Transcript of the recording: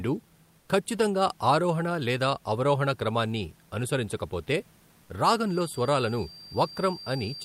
ఖచ్చితంగా ఆరోహణ లేదా అవరోహణ క్రమాన్ని అనుసరించకపోతే, రాగంలో స్వరాలను వక్రం అని చెబుతారు.